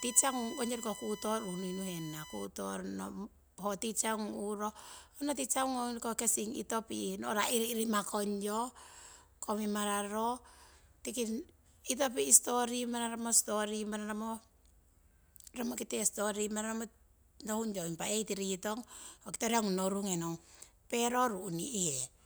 teach ergung noi kutorun nui nuhenang. Ho teachgung uhro hodjori kesing itopih nora iriiri makongyo nohurung he nong pero ru'ninghe.